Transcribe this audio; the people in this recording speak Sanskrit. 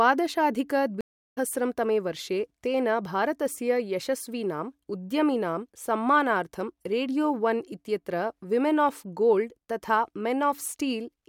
द्वादशाधिक द्विसहस्रं तमे वर्षे तेन भारतस्य यशस्विनाम् उद्यमिनां सम्मानार्थं रेडियो ओन् इत्यत्र विमेन् आऴ् गोल्ड् तथा मेन् आऴ् स्टील्